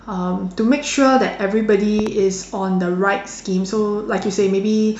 um to make sure that everybody is on the right scheme so like you say maybe